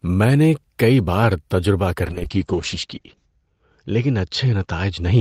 میں نے کئی بار تجربہ کرنے کی کوشش کی لیکن اچھے نتائج نہیں